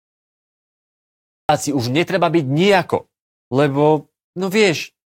migrácii už netreba byť nejako, lebo, no vieš,